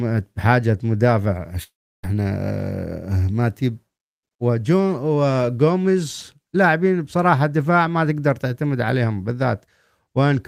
بحاجه مدافع احنا آه، ماتيب وجون وجوميز لاعبين بصراحه دفاع ما تقدر تعتمد عليهم بالذات وان